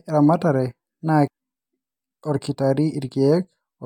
ramatare, naa orkirati irkeek